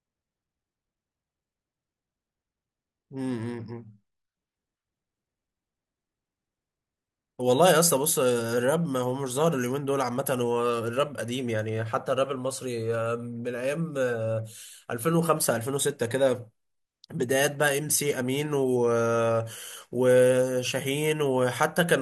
امم والله يا اسطى بص الراب ما هو مش ظاهر اليومين دول عامه هو الراب قديم يعني حتى الراب المصري آه، من ايام آه، 2005 2006 كده بدايات بقى ام سي امين و وشاهين وحتى كان